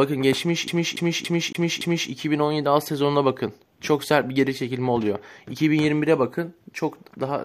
Bakın geçmiş 2017 alt sezonuna bakın. Çok sert bir geri çekilme oluyor. 2021'e bakın çok daha